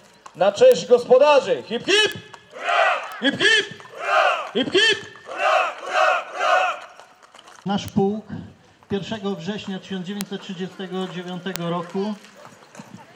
Na cześć gospodarzy! Hip hip! Ura! Hip hip! Ura! Hip hip! Ura! Ura! Ura! Nasz pułk 1 września 1939 roku